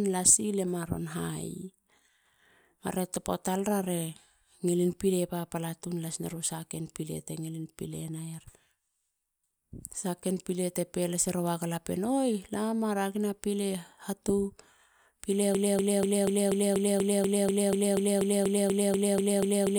lasi. lema ron ha yi. baare topo talara a re ngilin pile papala tun las neru sahaken pile te ngilin pile nayer. Sahaken pile te pelase rowa galapien. oi. lamuma ragina pile hatu. pile